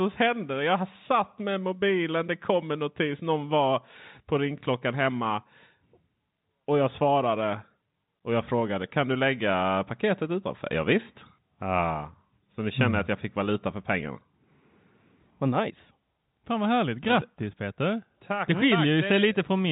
så händer det. Jag satt med mobilen, det kom en notis. Någon var på ringklockan hemma. Och jag svarade och jag frågade kan du lägga paketet utanför? Ja, visst. Ah. Så nu känner jag mm. att jag fick valuta för pengarna. Vad nice. Fan vad härligt. Grattis Peter! Tack, det skiljer tack, sig det... lite från